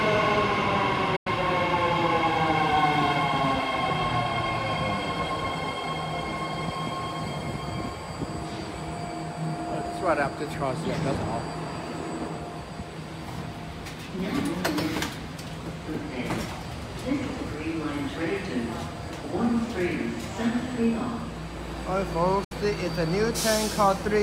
right up to try to Hi folks, it's a new train called 3